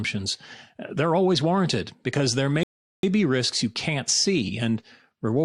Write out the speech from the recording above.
assumptions. Uh, they're always warranted because there may be risks you can't see and